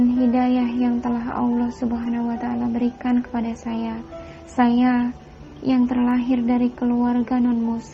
hidayah yang telah Allah Subhanahu wa taala berikan kepada saya. Saya yang terlahir dari keluarga non-muslim